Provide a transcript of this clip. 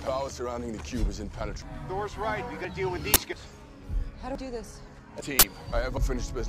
power surrounding the cube is impenetrable. Thor's right. We gotta deal with these guys. How do do this? As team. I have unfinished